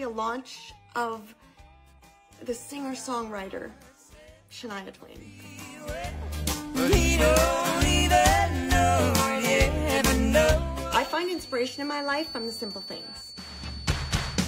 a launch of the singer-songwriter Shania Twain. I find inspiration in my life from the simple things.